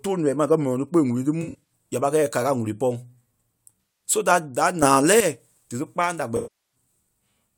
tóo nɔii ma gɛ́ mɔlɔŋ ti kpele ŋ̀úrui mu, ya pai kɛi yɛ ka kàa ŋ̀úrui pɔn. So da da naa lɛɛ dí lí kpâlaŋ da kpɛni